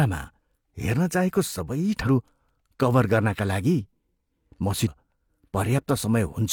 हेर्न चाहेको सबै ठाउँहरू कभर गर्नाका लागि मसित पर्याप्त समय हुन्छ